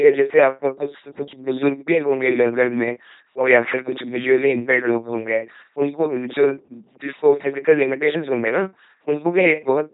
है जैसे आप कुछ कुछ बुजुर्ग भी होंगे ल- घर में वो या फिर कुछ विजुअली इम्पेयर्ड लोग होंगे उनको भी- जो जिसको फिजिकल लिमिटेशंस होंगे ना उनको भी एक बहुत